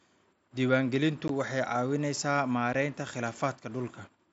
Diiwaangelintu waxay ka caawisaa maaraynta khilaafaadka dhulka.